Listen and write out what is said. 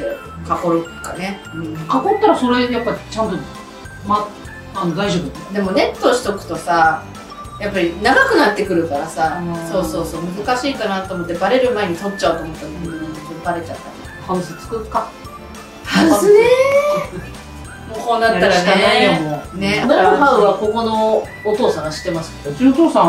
囲るかね、うん、囲ったらそれやっぱちゃんと、ま、あの大丈夫でもネットしとくとさやっぱり長くなってくるからさ、そうそうそう難しいかなと思ってバレる前に取っちゃおうと思ったんだけど、うん、バレちゃったハウス作るかハウスねこうなったらしないよもうねノウハウはここのお父さんが知ってますうちのお父さ